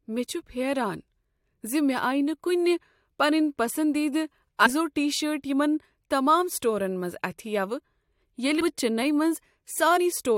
مےٚ چھُ پھیران ز مےٚ آیہ نہ کنہ پنٕنۍ پسندیدٕ آیزوڈ ٹی شرٹ یمن تمام سٹورن منٛز اتھِ یوٕ ییٚلہ بہ چننے منز سارنٕے سٹورن